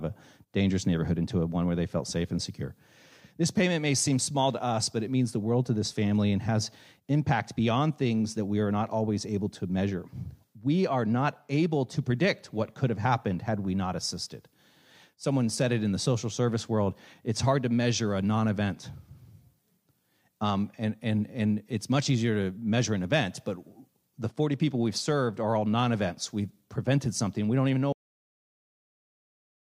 a dangerous neighborhood into a, one where they felt safe and secure. This payment may seem small to us, but it means the world to this family and has impact beyond things that we are not always able to measure. We are not able to predict what could have happened had we not assisted. Someone said it in the social service world it's hard to measure a non event. Um, and, and, and it's much easier to measure an event, but the 40 people we've served are all non events. We've prevented something. We don't even know